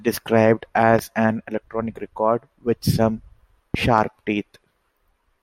described as an "electronic record with some sharp teeth".